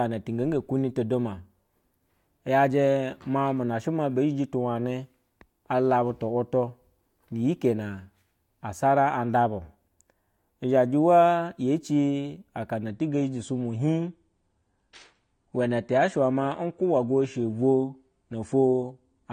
gana nge ge kuni tudu ma yaje mawu muna mu shema ma zhiji tuwani ka ala butu, ulutuwa iyi kena asara an nda ishaji yeci akana eh gezhiyi sumna hii, uwene tiyashe we maa ukubwa eshe vo no ofwo